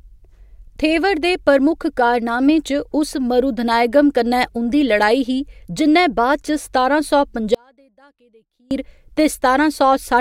थेवर दे प्रमुख कारनामें च उस मरुधनायगम कन्नै उं'दी लड़ाई ही, जि'न्नै बाद च सतारां सौ पंजाह्‌ अखीर ते सतारां सौ